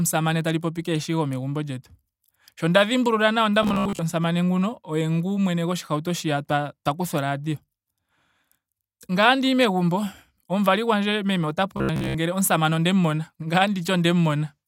lyomusamane tali popi keeshi gomegumbo lyetu. Sho nda dhimbulula nawa onda mono kutya omusamane nguno oye ngu mwene goshihauto shiya twa- twa kutha o radio. Ngame otandiyi megumbo. omuvali gwandje meme ota pulandje ngele omusamane ondemu mona. ngame otandi ondemu mona.